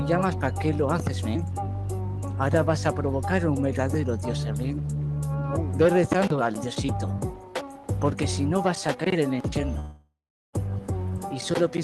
llamas, ¿para qué lo haces, men? Ahora vas a provocar un verdadero dios, ¿eh, men. Ve rezando al Diosito, porque si no vas a caer en el infierno. Y solo pienso